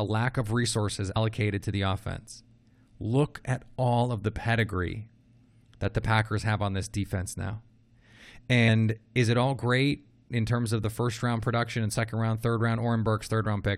lack of resources allocated to the offense. Look at all of the pedigree that the Packers have on this defense now. And is it all great? in terms of the first round production and second round, third round, Oren Burks third round pick,